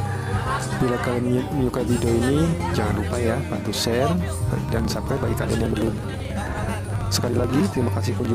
bila kalian menyukai video ini, jangan lupa ya bantu share dan subscribe bagi kalian yang belum. Sekali lagi, terima kasih